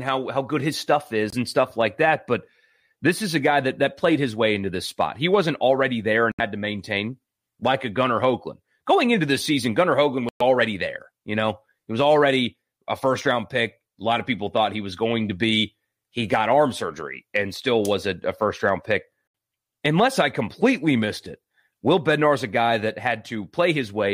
how how good his stuff is and stuff like that, but this is a guy that that played his way into this spot. He wasn't already there and had to maintain like a Gunnar Hoglund. Going into this season, Gunnar Hoglund was already there. You know, he was already a first round pick. A lot of people thought he was going to be. He got arm surgery and still was a, a first round pick. Unless I completely missed it, Will Bednar's a guy that had to play his way